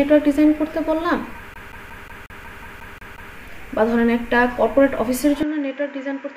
network design করতে বললাম বা ধরেন একটা কর্পোরেট অফিসের জন্য নেটওয়ার্ক ডিজাইন করতে বললাম দুইটার